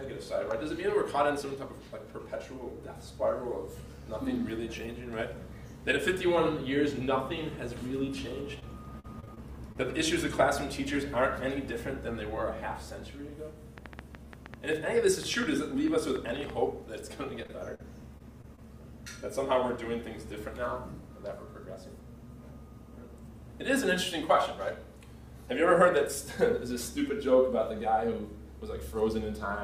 negative side, right? Does it mean that we're caught in some type of like perpetual death spiral of nothing mm-hmm. really changing, right? That in 51 years, nothing has really changed? That The issues of classroom teachers aren't any different than they were a half century ago. And if any of this is true, does it leave us with any hope that it's going to get better? That somehow we're doing things different now and that we're progressing? It is an interesting question, right? Have you ever heard that there's this stupid joke about the guy who was like frozen in time